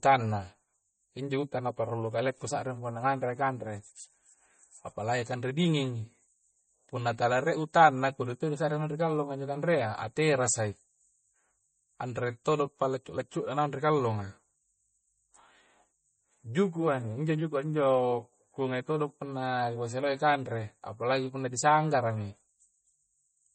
pautanna injo utanga parallu kalea ku sa'ring punna nganre kandre apalagi kanre dinging punna tala rie uttanna, kodi to' di sa'ring ri kallonga anjo nanrea, aterasa i anre todo palaccu-laccu' na ri kallonga juku'an injo jukua injo, ku ngai todo punna nu kusalai kanre, apalagi punna disanggrami